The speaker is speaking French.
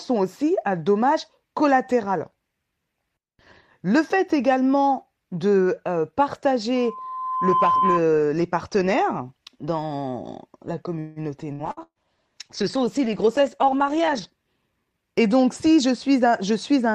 sont aussi à dommage collatéral. Le fait également de euh, partager les partenaires dans la communauté noire, ce sont aussi les grossesses hors mariage. Et donc si je suis je suis un